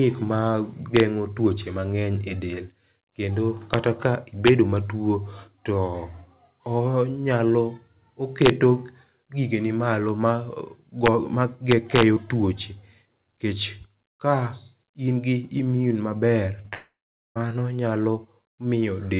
gik ma geng'o twoche mang'eny e del kendo kata ka ibedo ma two ti onyalo oketo gige gi malo ma go ma keyo twoche, kech ka in gi immune ma ber mano nyalo miyo